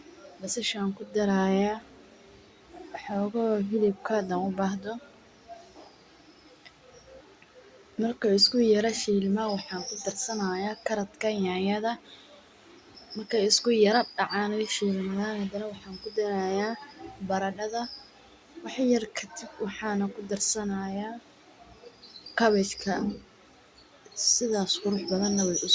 basashaa ayan kushilayaa, xogoho hilibkaa hadan u bahdo marki iskushilmaan waxan kudarsanayaa karadka nyanyada, marki ee isku yar dacaan ee shilmaadan waxan kudarayaa baradaadha, wax yar kadiib waxanakudarsanayaa cabbage ka sidaas qurux badan nah wey